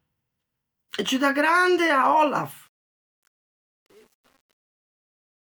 Ciù da grande, à Olaf e e stöie de Frozen, pe